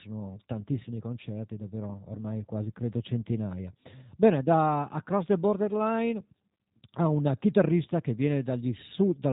sono tantissimi concerti, davvero ormai quasi credo centinaia. Bene, da Across the Borderline a un chitarrista che viene sud, dal